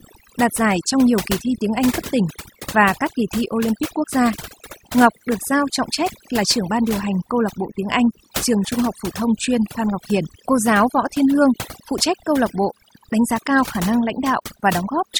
đạt giải trong nhiều kỳ thi tiếng Anh cấp tỉnh và các kỳ thi Olympic quốc gia, Ngọc được giao trọng trách là trưởng ban điều hành câu lạc bộ tiếng Anh trường Trung học phổ thông chuyên Phan Ngọc Hiền. Cô giáo Võ Thiên Hương phụ trách câu lạc bộ, đánh giá cao khả năng lãnh đạo và đóng góp cho